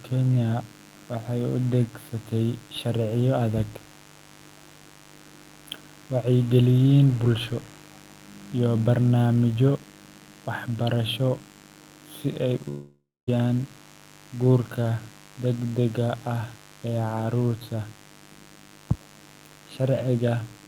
Kenya waxay u adeegsatay sharciyo adag, wacyigelin bulsho, iyo barnaamijyo waxbarasho si ay joojiso guurka degdegga ah ee carruurta. Sharciyada